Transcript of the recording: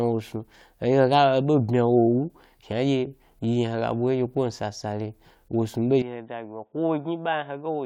bmyawo snu. eɗye ega eɓe ɓmya wow u shna ɗye yi yna hega ɓwa wo ye ɗye he da gi wo ko wo gniba yna hega wo